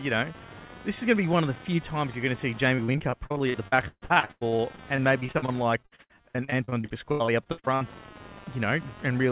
you know, this is going to be one of the few times you're going to see Jamie Whincup probably at the back of the pack, or and maybe someone like an Anton De Pasquale up the front, you know, and really